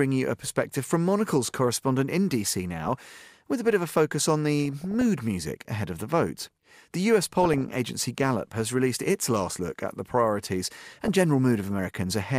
bring you a perspective from Monocle's correspondent in DC now with a bit of a focus on the mood music ahead of the vote. The US polling agency Gallup has released its last look at the priorities and general mood of Americans ahead